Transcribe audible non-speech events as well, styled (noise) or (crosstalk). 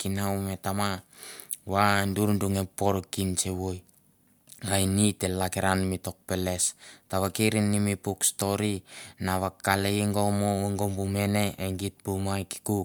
kinau ma e tamau va dur dur nga por kinse voi. A ini ite lakiran mi tok peles. Tovaker ne mi puk stori na vakalia go mo e go bu mene, (unintelligible) bu mai kokou